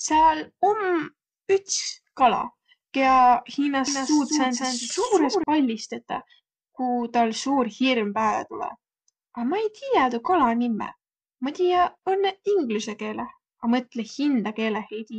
Sääl om üts kala, kiä hinnäst suut sääntses suurõs pallis tetäq, ku täl suur hirm pääle tulõ. A ma ei tiiäq tuu kala nimme. Ma tiiä õnnõ inglüse keeleh, a mõtlõq, hindä keeleh ei